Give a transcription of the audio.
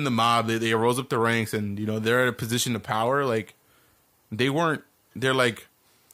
the mob, they, they rose up the ranks, and you know they're at a position of power. Like they weren't. They're like